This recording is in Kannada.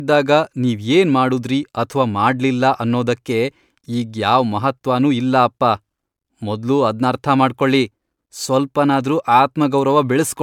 ಆಗಿದ್ದಾಗ ನೀವ್ ಏನ್ ಮಾಡುದ್ರಿ ಅಥ್ವಾ ಮಾಡ್ಲಿಲ್ಲ ಅನ್ನೋದಕ್ಕೆ ಈಗ್ ಯಾವ್ ಮಹತ್ತ್ವನೂ ಇಲ್ಲ ಅಪ್ಪ. ಮೊದ್ಲು ಅದ್ನರ್ಥ ಮಾಡ್ಕೊಳಿ, ಸ್ವಲ್ಪನಾದ್ರೂ ಆತ್ಮಗೌರವ ಬೆಳೆಸ್ಕೊಳಿ!